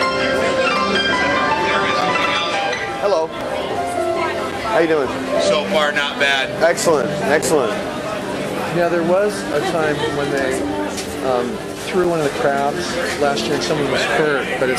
Hello. How you doing? So far, not bad. Excellent, excellent. Now there was a time when they um, threw one of the crabs last year and someone was hurt, but it's